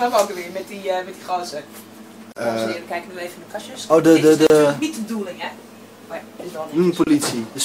ook weer met die, uh, met die gozer? Eh, kijken nu even in de kastjes. Oh, de... de, de... is niet de bedoeling, hè? Maar ja, is wel een mm, politie. De